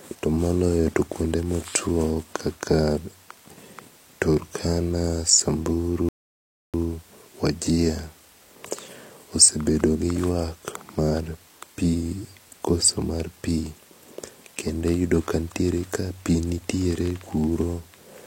To moloyo to kuonde ma otuo kaka Turkana , Samburu, Wajir osebedo gi ywak mar pi, koso mar pi. Kendo iyudo ka ntiere ka pi nitiere kuro